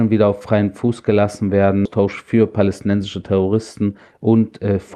wieder auf freien Fuß gelassen werden Austausch für palästinensische Terroristen und äh,